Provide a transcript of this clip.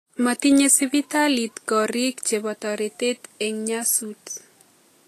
Matinye sibitaliit koriik chebo toretet eng nyasut